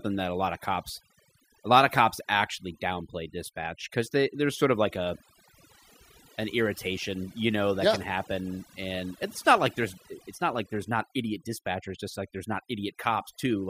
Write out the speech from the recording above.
something that a lot of cops, a lot of cops actually downplay dispatch because they there's sort of like a an irritation, you know, that yeah. can happen. And it's not like there's it's not like there's not idiot dispatchers, just like there's not idiot cops too,